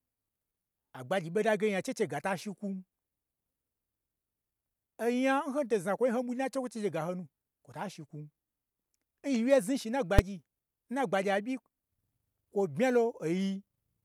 Agbagyi n ɓodai ge nya chechega tashi kwun, onya n hota zha kwo nyi n honyinba chekwo cheche ga honu kwota shi kwun, n yi wye zni shi nna gbagyi, nna gbagya ɓyi, kwo bmyalo oyii